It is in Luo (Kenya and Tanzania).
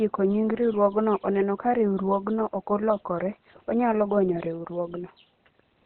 mondiko nying riwruogno oneno ka riwruogno okolokore, onyalo gonyo riwruogno.